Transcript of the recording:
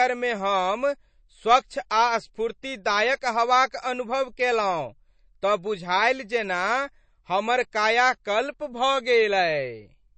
में हम स्वच्छ आ स्फूर्तिदायक हवा क अनुभव केलहुँ त बुझाएल जेना हमर कायाकल्प भ गेलै।